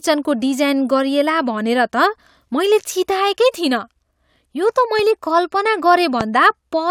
किचनको डिजाइन गरिएला भनेर त मैले चिताएकै थिइनँ! यो त मैले कल्पना गरेभन्दा